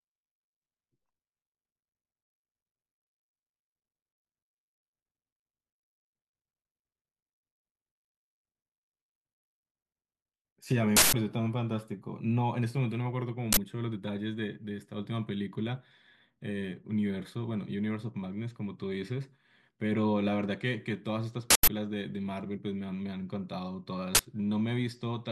Sí, a mí me pareció tan fantástico. No, en este momento no me acuerdo como mucho de los detalles de, de esta última película, eh, Universo, bueno, Universe of Madness, como tú dices, pero la verdad que, que todas estas películas de, de Marvel pues me han, me han encantado todas. No me he visto tal